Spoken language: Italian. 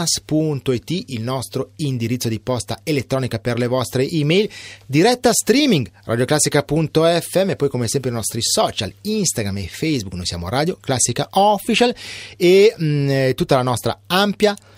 chiocciolaclass.it, il nostro indirizzo di posta elettronica per le vostre email, diretta streaming radioclassica.fm e poi come sempre i nostri social, Instagram e Facebook, noi siamo Radio Classica Official e mh, mm, eh, tutta la nostra ampia